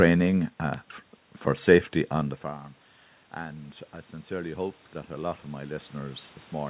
training uh, for safety on the farm. And I sincerely hope that a lot of my listeners this morning